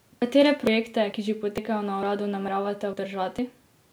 Katere projekte, ki že potekajo na uradu, nameravate obdržati?